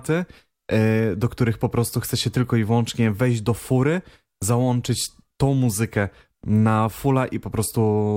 e, do których po prostu chce się tylko i wyłącznie wejść do fury, załączyć tą muzykę na fula i po prostu